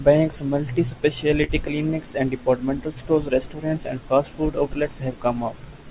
Banks, multi-specialty clinics, and departmental stores, restaurants and fast food outlets have come up.